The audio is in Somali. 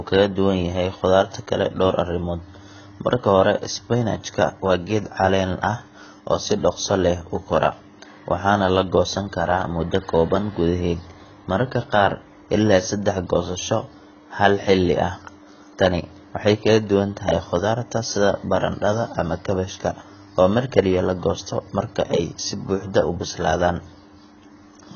kaga duwan yahay khudaarta kale dhowr arrimood: Marka hore, isbinajka waa geed caleen ah oo si dhakhso leh u kora, waxaana la goosan karaa muddo kooban gudaheed, mararka qaar ilaa saddex goosasho hal xilli ah. Tani waxay kaga duwan tahay khudaarta sida barandhada ama kaabashka oo mar kaliya la goosto marka ay si buuxda u bislaadaan.